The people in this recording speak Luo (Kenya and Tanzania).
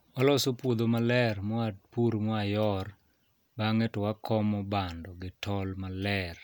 Waloso puodho maler mwapur mwayor bang'e to wakomo bando gi tol maler